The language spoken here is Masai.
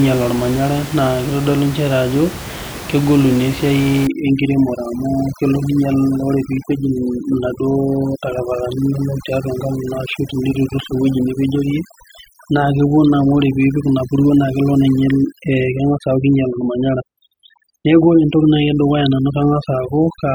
naa kitodolu nchere ajo kegolu naa esiai enkiremore amu ore piipej inaduo takitakani inono naa kelo emburuo ainyal olmanyara niaku